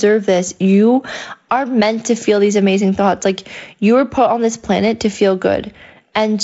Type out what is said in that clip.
deserve this you are meant to feel these amazing thoughts. Like you were put on this planet to feel good. And